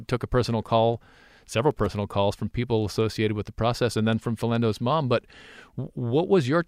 took a personal call several personal calls from people associated with the process and then from Philando's mom. But what was your